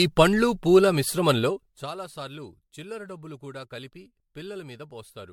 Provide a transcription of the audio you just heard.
ఈ పండ్లు, పూల మిశ్రమంలో చాల సార్లు చిల్లరడబ్బులు కూడా కలిపి, పిల్లల మీద పోస్తారు.